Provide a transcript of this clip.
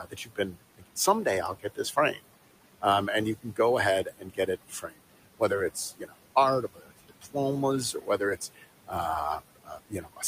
that you've been thinking, someday I'll get this framed. Um, and you can go ahead and get it framed, whether it's you know art, or whether it's diplomas, or whether it's uh, uh you know a